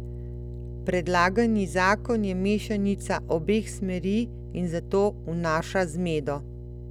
Predlagani zakon je mešanica obeh smeri in zato vnaša zmedo.